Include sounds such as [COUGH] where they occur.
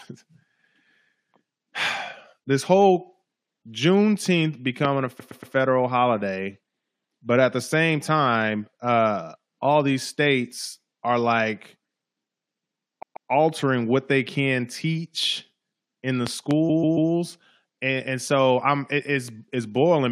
[SIGHS] this whole Juneteenth becoming a federal holiday, but at the same time, uh, all these states are like altering what they can teach in the schools and, and so I'm it, it's it's boiling